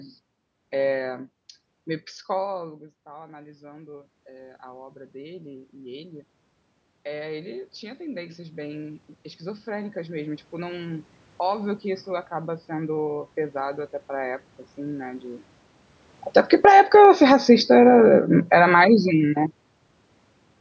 meio psicólogos e tal, analisando, é, a obra dele e ele. É, ele tinha tendências bem esquizofrênicas mesmo, tipo, não. Óbvio que isso acaba sendo pesado até pra época, assim, né? De... Até porque pra época ser racista era, era mais um, né?